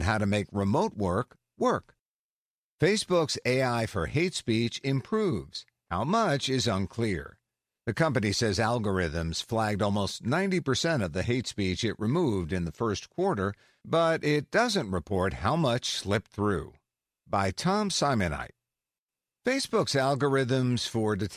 how to make remote work work. Facebook's AI for hate speech improves. How much is unclear. The company says algorithms flagged almost 90% of the hate speech it removed in the first quarter, but it doesn't report how much slipped through. By Tom Simonite. Facebook's algorithms for